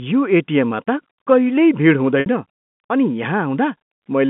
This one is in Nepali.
यो एटिएममा त कहिल्यै भिड हुँदैन अनि यहाँ आउँदा मैले